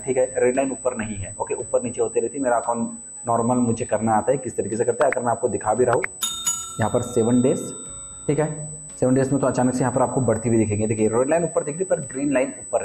ठीक है red line ऊपर नहीं है ओके ऊपर नीचे होते रहती है मेरा अकाउंट नॉर्मल मुझे करना आता है किस तरीके से करता है अगर मैं आपको दिखा भी रहा हूँ यहाँ पर सेवन डेज ठीक है सेवन डेज में तो अचानक से यहाँ पर आपको बढ़ती हुई दिखेंगे देखिए रेड लाइन ऊपर दिख रही पर ग्रीन लाइन ऊपर